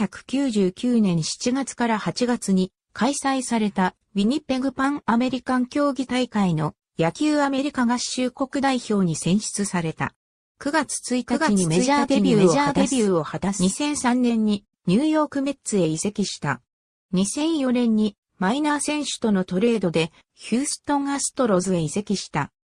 1999年7月から8月に開催されたウィニペグパンアメリカン競技大会の野球アメリカ合衆国代表に選出された。9月1日にメジャーデビューを果たす。2003年にニューヨークメッツへ移籍した。2004年にマイナー選手とのトレードでヒューストンアストロズへ移籍した。